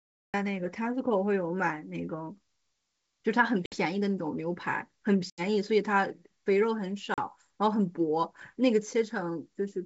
在那个 Tesco 会有买那个，就是它很便宜的那种牛排，很便宜，所以它肥肉很少，然后很薄，那个切成就是